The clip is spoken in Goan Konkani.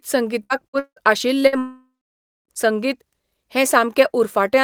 संगिताक पूरक आशिल्लें संगीत हें सामकें उरफाटें